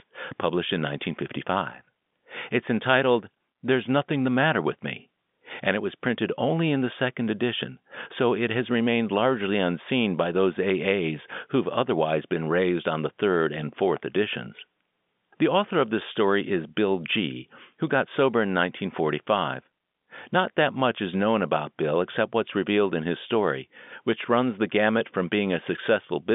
published in 1955. It's entitled, There's Nothing the Matter with Me, and it was printed only in the second edition, so it has remained largely unseen by those AAs who've otherwise been raised on the third and fourth editions. The author of this story is Bill G., who got sober in 1945. Not that much is known about Bill except what's revealed in his story, which runs the gamut from being a successful